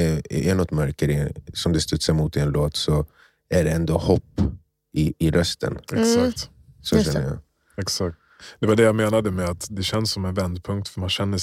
det är något mörker som det studsar mot i en låt så är det ändå hopp i, i rösten. Mm. Exakt. Så känner jag. Exakt. Det var det jag menade med att det känns som en vändpunkt för man känner